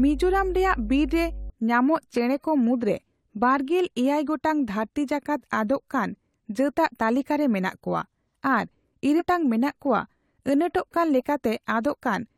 ᱢᱤᱡᱳᱨᱟᱢ ᱨᱮᱭᱟᱜ ᱵᱤᱨ ᱨᱮ ᱧᱟᱢᱚᱜ ᱪᱮᱬᱮᱠᱚ ᱢᱩᱫᱨᱮ ᱵᱟᱨᱜᱮᱞ ᱮᱭᱟᱭ ᱜᱚᱴᱟᱝ ᱫᱷᱟᱹᱨᱛᱤ ᱡᱟᱠᱟᱛ ᱟᱫᱚᱜ ᱠᱟᱱ ᱡᱟᱹᱛᱟᱜ ᱛᱟᱹᱞᱤᱠᱟᱨᱮ ᱢᱮᱱᱟᱜ ᱠᱚᱣᱟ ᱟᱨ ᱤᱨᱟᱹᱞ ᱜᱚᱴᱟᱝ ᱢᱮᱱᱟᱜ ᱠᱚᱣᱟ ᱟᱱᱟᱴᱚᱜᱠᱟᱱ ᱞᱮᱠᱟᱛᱮ ᱟᱫᱚᱜ ᱠᱟᱱ